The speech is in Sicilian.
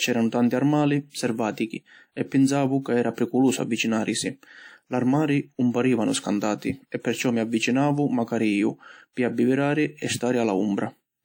c’eranu tanti armali servatichi e pinsavu ca era priculusu avvicinarisi. L’armali 'un parivanu scantati e perciò mi avvicinavu macari iu pi abbivirari e stari a la umbra.